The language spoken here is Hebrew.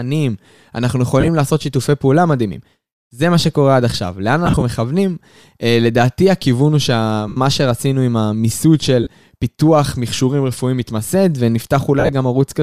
תכנים, אנחנו יכולים לעשות שיתופי פעולה מדהימים. זה מה שקורה עד עכשיו. לאן אנחנו מכוונים? אה, לדעתי הכיוון הוא שמה שרצינו עם המיסוד של פיתוח מכשורים רפואיים מתמסד, ונפתח אולי גם ערוץ